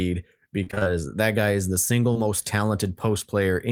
because that guy is the single most talented post player in